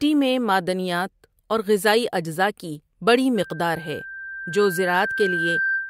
میں معدنیات اور غذائی اجزاء کی بڑی مقدار ہے، جو زراعت کے لیے